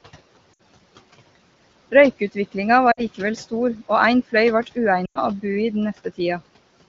Røykutviklinga var likevel stor, og ein fløy vart ueigna å bu i den neste tida.